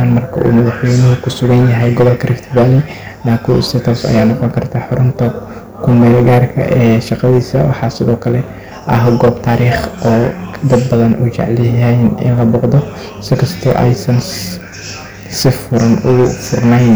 marka uu madaxweynuhu ku sugan yahay gobolka Rift Valley, Nakuru State House ayaa noqon karta xarunta kumeel-gaarka ah ee shaqadiisa. Waxaa sidoo kale ah goob taariikhi ah oo dad badan ay jeclaan lahaayeen in la booqdo, in kastoo aysan si furan ugu furnayn